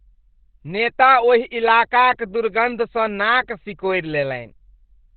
नेता ओहि इलाका क दुर्गन्धसँ नाक सिकोड़ि लेलनि।